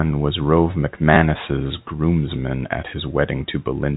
was Rove McManus' groomsman at his wedding to Belinda